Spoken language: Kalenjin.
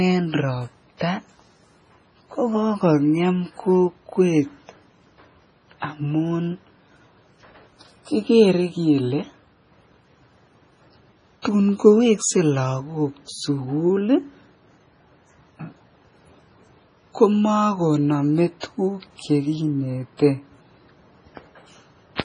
en robta ko kokongem kokwet amun kikere kelee tun kowekse lokok sukul komokonome tukuk chekinete